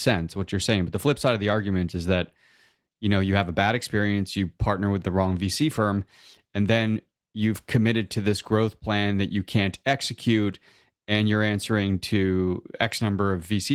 sense what you're saying. But the flip side of the argument is that, you know, you have a bad experience, you partner with the wrong VC firm, and then you've committed to this growth plan that you can't execute. And you're answering to X number of VC